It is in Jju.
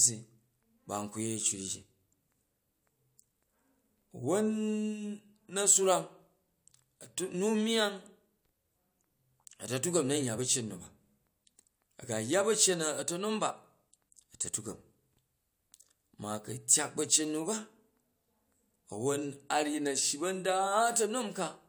byyi ba n ku yei cui ji won na swrang a tu, nu myang a̱ta̱tuk a̱rni na nyya ba̱ccen nu ba a̱ga yya ba̱ccen a̱ta̱nom ba a̱ta̱tuk a̱mi, ma ku a̱ tyak ba̱ccen nu ba a ryyi na shyi ban da a̱ta̱nom ka